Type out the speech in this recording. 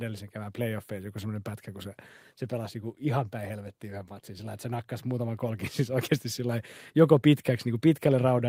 edellisen kevään playoffeja joku semmoinen pätkä, kun se, se pelasi niin ihan päin helvettiin yhden matsin. Sillä että se nakkasi muutaman kolkin siis oikeasti sillä joko pitkäksi, niin kuin pitkälle raudan